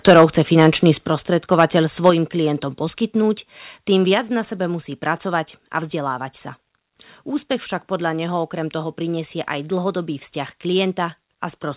sektorov chce finančný sprostredkovateľ svojim klientom poskytnúť, tým viac na sebe musí pracovať a vzdelávať sa. Úspech však podľa neho okrem toho prinesie aj dlhodobý vzťah klienta a